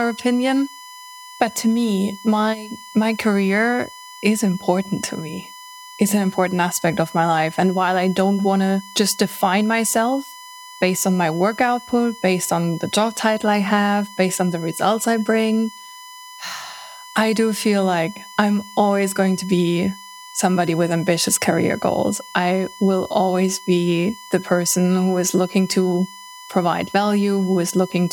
opinion. But to me, my, my career is important to me. It's an important aspect of my life. And while I don't want to just define myself based on my work output, based on the job title I have, based on the results I bring, I do feel like I'm always going to be somebody with ambitious career goals. I will always be the person who is looking to provide value, who is looking